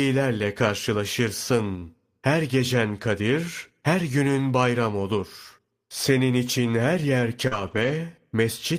tecellilerle karşılaşırsın. Her gecen kadir, her günün bayram olur. Senin için her yer Kabe, mescit